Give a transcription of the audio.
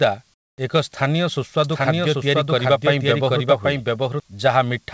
ଏକ ସ୍ଥାନୀୟ ସୁସ୍ୱାଦୁ ଖାଦ୍ୟ ତିଆରି କରିବା ପାଇଁ ବ୍ୟବହୃତ ହୁଏ ଯାହା ମିଠା